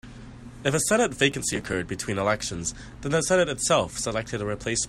If a Senate vacancy occurred between elections, then the Senate itself selected a replacement.